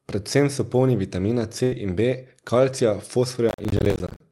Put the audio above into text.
Predvsem so polni vitamina C in B, kalcija, fosforja in železa.